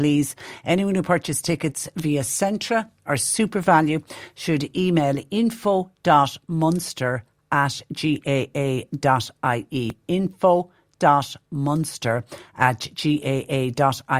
please. Anyone who purchased tickets via Centra or SuperValu should email info.munster at gaa.ie. Info tickets.munster at gaa.ie